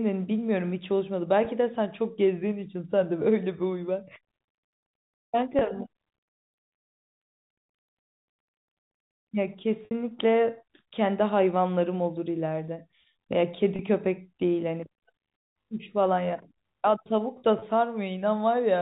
de hani bilmiyorum hiç oluşmadı. Belki de sen çok gezdiğin için sende öyle bir huy var. Kanka ya kesinlikle kendi hayvanlarım olur ileride. Veya kedi köpek değil hani Kuş falan ya. Ya tavuk da sarmıyor inan var ya.